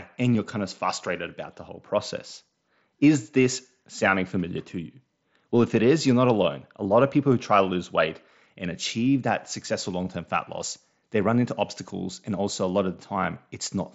and you're kind of frustrated about the whole process. Is this sounding familiar to you? Well, if it is, you're not alone. A lot of people who try to lose weight and achieve that successful long term fat loss, they run into obstacles, and also a lot of the time, it's not